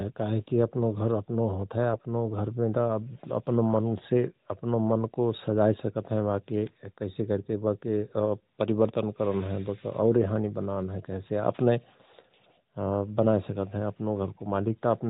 हय का काहेकि अपनो घर अपनुए होत हए । अपनोघरमे त अपन मन्से अपनो मनको सजाए सकत हयं बाके कैसे करके बाके परिवर्तन करन हय बक औरे हानी बनान हय कहेसे अपनय बनाए सकत हय अपनो घरको मालिक त